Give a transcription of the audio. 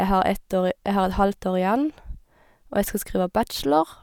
jeg har ett år i Jeg har et halvt år igjen, og jeg skal skrive bachelor.